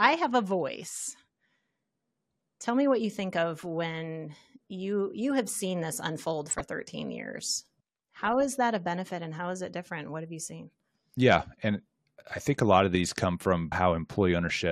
I have a voice. Tell me what you think of when you you have seen this unfold for 13 years. How is that a benefit and how is it different? What have you seen? Yeah, and I think a lot of these come from how employee ownership